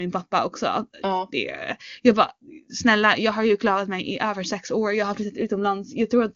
min pappa också. ja. det, jag bara, snälla jag har ju klarat mig i över sex år, jag har flyttat utomlands. Jag tror att